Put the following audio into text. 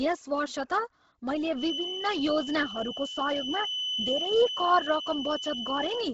यस वर्ष त मैले विभिन्न योजनाहरूको सहयोगमा धेरै कर रकम बचत गरेँ नि।